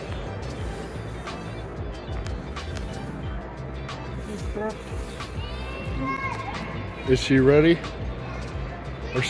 Is she ready? Or